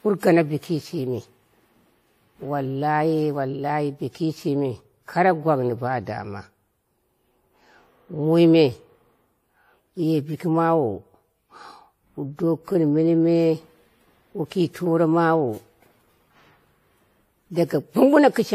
burgana gɨn kii kɨ shime wallayi wallayi bo kishimi kara gwanni badama, muui me ye biki mawu dowu gɨn minimi, wu ki toromawu daga bumbuno kɨshang,